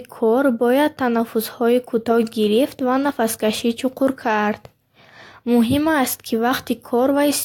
кор бояд танаффусҳои кӯтоҳ гирифт ва нафаскашии чуқур кард. Муҳим аст, ки вақти кор ва